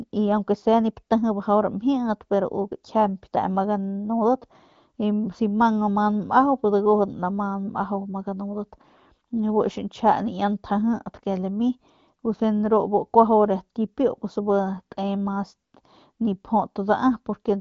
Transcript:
y aunque se nip tiji bajau ramjiit pero u gakjiañp te ma ganudat y si mang ama nmajau biu dagujun lama ganudat yut bijiy bu xchjia niña ntjijit ke lami pus en ru bu kuajau ru piu bi te mas nip jut daap purke kuent